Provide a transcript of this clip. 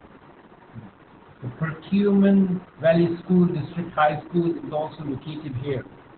The Perkiomen Valley School District High School is also located here.